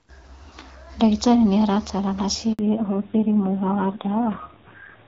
Ndagĩtarĩ nĩaratarana ciĩgiĩ ũhũthĩri mwega wa ndawa